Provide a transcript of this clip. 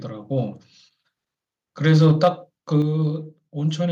온천이더라고. 그래서 딱 그 온천에